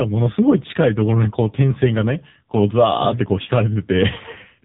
らものすごい近いところにこう点線がね、こうザーってこう引かれてて、うん